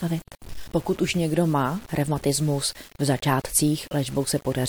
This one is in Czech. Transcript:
Pokud už někdo má revmatismus v začátcích, léčbou se